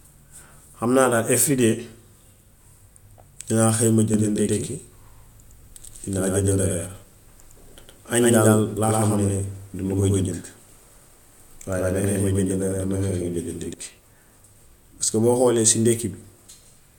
Xam naa daal efiry day, dinaa xëy ma jënd ndekki, naa jënd reer. Añ daal laa xam ne duma koy jënd. Waaye damay xëy ma jënd reer, damay xëy ma jënd ndekki paska boo xoolee si ndekki bi,